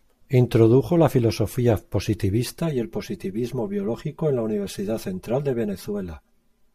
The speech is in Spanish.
Introdujo la filosofía positivista y el positivismo biológico en la Universidad Central de Venezuela.